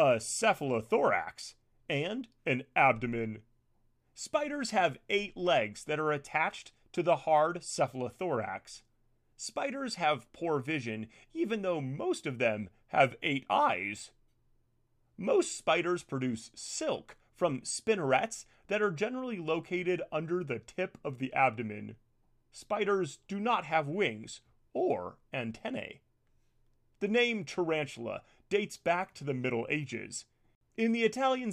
a cephalothorax and an abdomen. Spiders have eight legs that are attached to the hard cephalothorax. Spiders have poor vision, even though most of them have eight eyes. Most spiders produce silk from spinnerets that are generally located under the tip of the abdomen. Spiders do not have wings or antennae. The name tarantula dates back to the Middle Ages. In the Italian